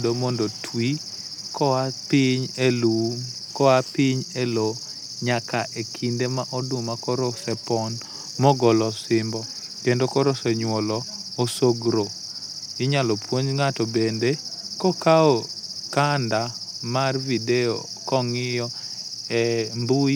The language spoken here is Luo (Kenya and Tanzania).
mondo otwi koa piny e lum koa piny e lowo nyaka ekinde ma oduma koro osepon ma ogolo osimbo kendo koro koro senyuolo oosogro. Inyalo puonj ng'ato bende kokawo kanda mar video kong'iyo e mbui